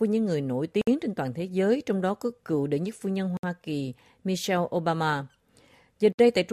của những người nổi tiếng trên toàn thế giới, trong đó có cựu đệ nhất phu nhân Hoa Kỳ Michelle Obama. Giờ đây tại trung